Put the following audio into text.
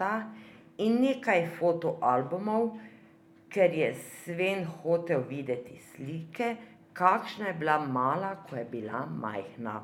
in nekaj foto albumov, ker je Sven hotel videti slike, kakšna je bila Mala, ko je bila majhna.